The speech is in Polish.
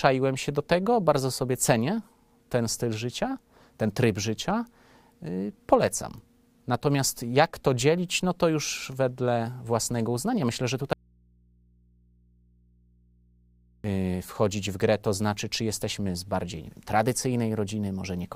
się do tego, bardzo sobie cenię ten styl życia, ten tryb życia Y, polecam. Natomiast jak to dzielić, no to już wedle własnego uznania. Myślę, że tutaj y, wchodzić w grę, to znaczy, czy jesteśmy z bardziej wiem, tradycyjnej rodziny, może